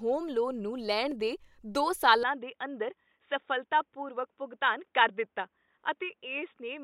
home loan ਨੂੰ ਲੈਣ ਦੇ ਦੋ ਸਾਲਾਂ ਦੇ ਅੰਦਰ ਸਫ਼ਲਤਾਪੂਰਵਕ ਭੁਗਤਾਨ ਕਰ ਦਿੱਤਾ ਅਤੇ ਇਸ ਨੇ